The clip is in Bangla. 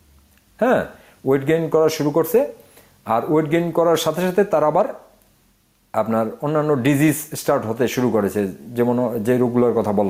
হ্যাঁ ওয়েট গেইন করা শুরু করছে আর ওয়েট গেইন করার সাথে সাথে তার আবার আপনার অন্যান্য ডিজিজ স্টার্ট হতে শুরু করেছে যেমন যে রোগগুলোর কথা বললাম